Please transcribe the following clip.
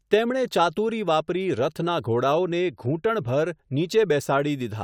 તેમણે ચાતુરી વાપરી, રથના ઘોડાઓને ધૂંટણભર નીચે બેસાડી દીધા.